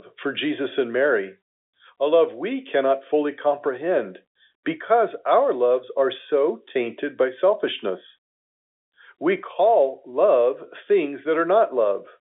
for Jesus and Mary, a love we cannot fully comprehend because our loves are so tainted by selfishness. We call love things that are not love,